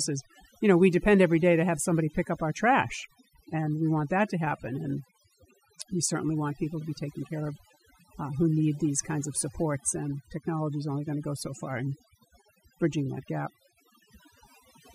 services. You know, we depend every day to have somebody pick up our trash, and we want that to happen. And we certainly want people to be taken care of uh, who need these kinds of supports, and technology is only going to go so far in bridging that gap.